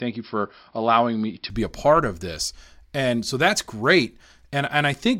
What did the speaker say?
Thank you for allowing me to be a part of this. And so that's great. And, and I think